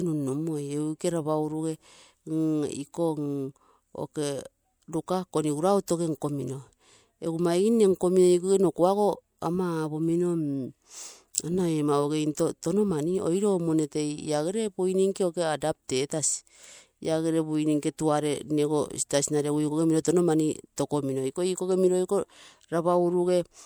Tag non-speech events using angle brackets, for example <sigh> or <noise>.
egu mm iko ruka konigurau totoge nkomino egu maigim nne onkomino ikoge nno kuago ama apomino <noise> ana ee mau ee into tono mani, oiro mmo tei lagere burn nke oke adapt etasi, laagere buini nke tuare sitasi regu nnego miro ikoge tono mani tokomino. Rabaul gee